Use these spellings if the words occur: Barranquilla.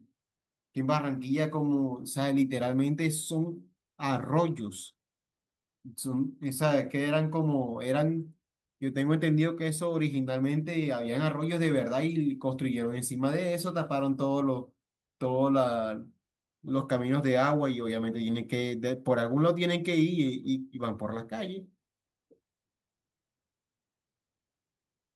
que en Barranquilla como, o sea, literalmente son arroyos. Son, esa, que eran como, eran, yo tengo entendido que eso originalmente habían arroyos de verdad y construyeron encima de eso, taparon todos los, todos la- los caminos de agua y obviamente tienen que, de- por algún lado tienen que ir y, y- y van por las calles.